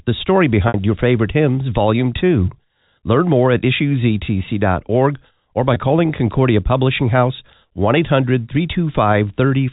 the story behind your favorite hymns, volume 2. Learn more at issuesetc.org or by calling Concordia Publishing House 1 800 325